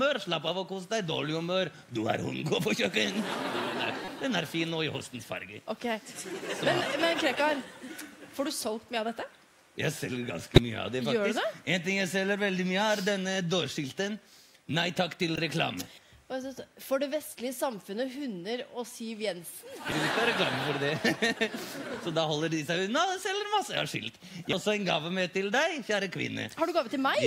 humør, slapp av og kos deg. Dårlig humør, du er hund, gå på kjøkken. Den er fin nå i høstens farger. Ok, Men, men Krekar, får du solgt mye av dette? Jeg selger ganske mye av det. Gjør du det? En ting jeg selger veldig mye av, er denne dårskilten Nei takk til reklame. For det vestlige samfunnet hunder og Siv Jensen. vil ikke ha reklame for det. Så da holder de seg unna og selger masse av skilt. Jeg også en gave med til deg, kjære kvinne. Har du gave til meg?